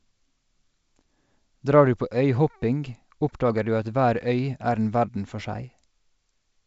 Drar du på øyhopping, oppdager du at hver øy er en verden for seg.